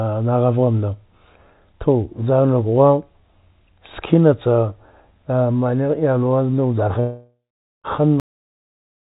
nahava vjarnuke hwa ncikena tle ci v mane tyelwa zda vjaraha hanari